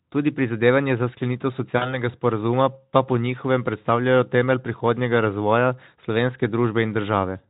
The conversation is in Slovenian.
Tudi prizadevanja za sklenitev socialnega sporazuma pa po njihovem predstavljajo temelj prihodnjega razvoja slovenske družbe in države.